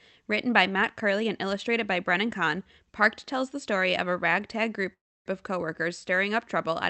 Written by Matt Curley and illustrated by Brennan Kahn, Parked tells the story of a ragtag group of coworkers stirring up trouble at